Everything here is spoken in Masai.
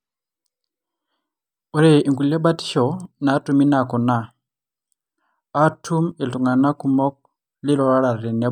ore inkulie batisho natumi na kuna. atum iltungana kumok lirurara tenebo.